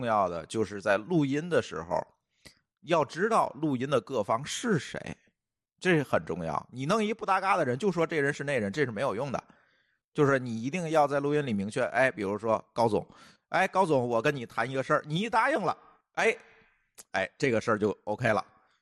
要的就是在录音的时候，要知道录音的各方是谁，这很重要。你弄一不搭嘎的人，就说这人是那人，这是没有用的。就是你一定要在录音里明确，哎，比如说高总，哎，高总，我跟你谈一个事儿，你答应了，哎，哎，这个事儿就 OK 了。